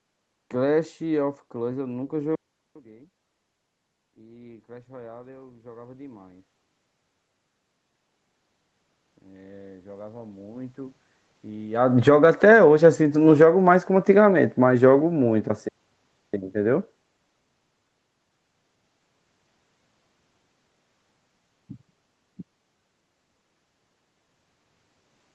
Clash of Clans eu nunca joguei e Clash Royale eu jogava demais. É, jogava muito e a- jogo até hoje, assim, não jogo mais como antigamente, mas jogo muito, assim, entendeu?